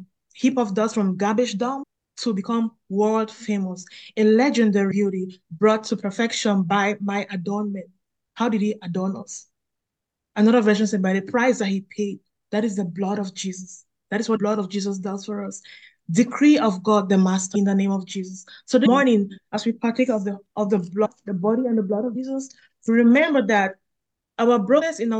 heap of dust, from garbage dump to become world famous, a legendary beauty brought to perfection by my adornment. How did he adorn us? Another version said, by the price that he paid, that is the blood of Jesus. That is what blood of Jesus does for us decree of God the Master in the name of Jesus. So morning, as we partake of the of the blood, the body and the blood of Jesus, remember that our brokenness in